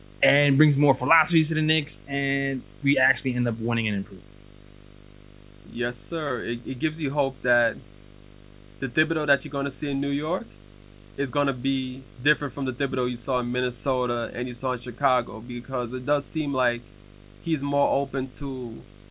and brings more philosophies to the Knicks and we actually end up winning and improving. Yes, sir. It, it gives you hope that the Thibodeau that you're going to see in New York is going to be different from the Thibodeau you saw in Minnesota and you saw in Chicago because it does seem like he's more open to